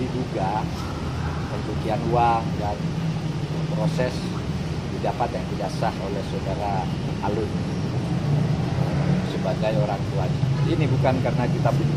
diduga pencucian uang dan proses didapat yang tidak sah oleh saudara Alun sebagai orang tua. Ini bukan karena kita benci,